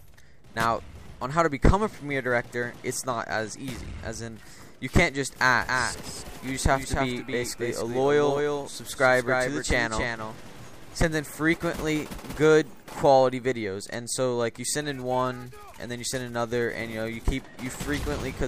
Now, on how to become a premier director, it's not as easy. As in, you can't just ask. You just have to be basically a loyal subscriber to the channel sends in frequently good quality videos and so like you send in one and then you send another and you know you keep you frequently because